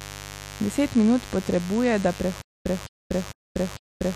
Deset minut potrebuje, da prehodi